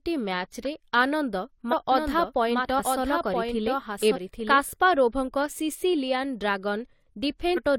ମ୍ୟାଚ୍‌ରେ ଆନନ୍ଦ ଅଧା ପଏଣ୍ଟ ହାସଲ କରିଥିଲେ କାସ୍ପାରୋଭ୍‌ଙ୍କ ସିସିଲିଆନ୍ ଡ୍ରାଗନ୍‌ ଡିଫେନ୍‌ସ୍‌ ନିକଟରୁ